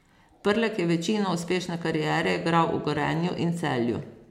Prlek je večino uspešne kariere igral v Gorenju in Celju.